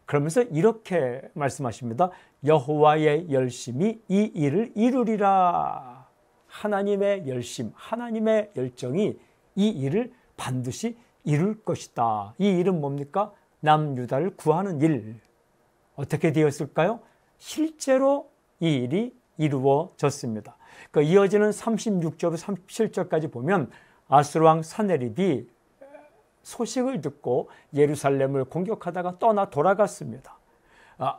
그러면서 이렇게 말씀하십니다. 여호와의 열심이 이 일을 이루리라. 하나님의 열심, 하나님의 열정이 이 일을 반드시 이룰 것이다. 이 일은 뭡니까? 남유다를 구하는 일. 어떻게 되었을까요? 실제로 이 일이 이루어졌습니다. 그 이어지는 3 6절 37절까지 보면 아스왕 사네립이 소식을 듣고 예루살렘을 공격하다가 떠나 돌아갔습니다. 아,